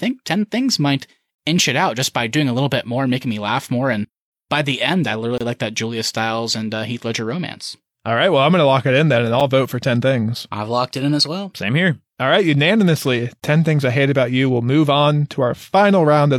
think 10 things might inch it out just by doing a little bit more and making me laugh more and by the end, I really like that Julia Stiles and uh, Heath Ledger romance. All right, well, I'm going to lock it in then, and I'll vote for 10 things. I've locked it in as well. Same here. All right, unanimously, 10 things I hate about you. We'll move on to our final round of